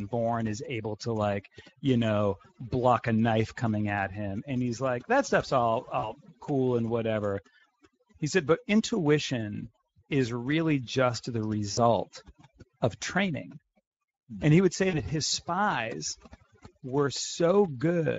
Bourne is able to like you know block a knife coming at him, and he's like, that stuff's all all cool and whatever. He said, but intuition is really just the result of training, mm. and he would say his spies were so good